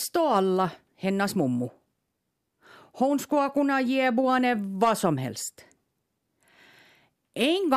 av alla hennes mommo. Hon skulle kunna ge barnen vad som helst. En